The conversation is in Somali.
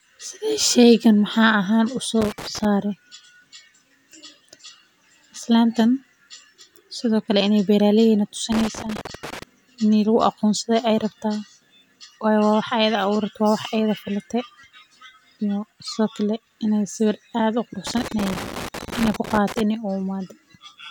Sidee shaygaan maxalli ahaaan u soo saaray, islantan Sidhokale inay beraley natusinaysa, ini laguagonsado ay rabta, wayo wa wax ayada awuratee, wa wax ayada falatee, sidhokale inu sawir aad u quruxsan inay kuqadato ayay uimate.